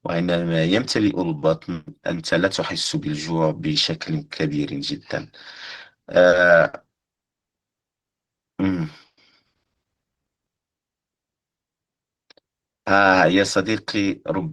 وعندما يمتلئ البطن أنت لا تحس بالجوع بشكل كبير جدا آه، أمم. آه يا صديقي ربما